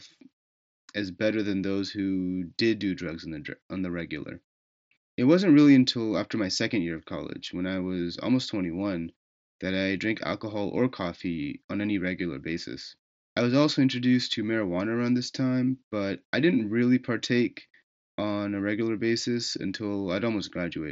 as better than those who did do drugs on the, on the regular. It wasn't really until after my second year of college, when I was almost 21, that I drank alcohol or coffee on any regular basis. I was also introduced to marijuana around this time, but I didn't really partake on a regular basis until I'd almost graduated.